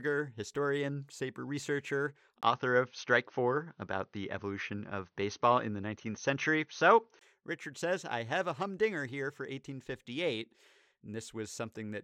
historian, SABR researcher, author of Strike Four about the evolution of baseball in the 19th century. So, Richard says, I have a humdinger here for 1858 and this was something that